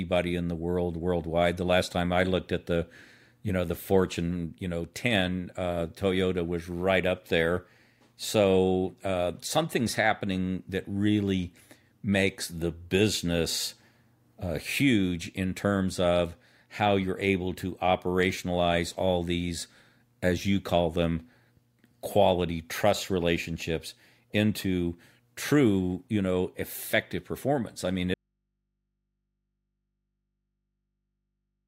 anybody in the world worldwide. The last time I looked at the, you know, the Fortune, you know, ten, uh, Toyota was right up there. So uh, something's happening that really makes the business uh, huge in terms of how you're able to operationalize all these, as you call them, quality trust relationships into true, you know, effective performance. I mean, it